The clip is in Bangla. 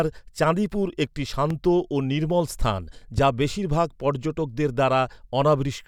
চাঁদিপুর একটি শান্ত ও নির্মল স্থান, যা বেশিরভাগ পর্যটকদের দ্বারা অনাবিষ্কৃত।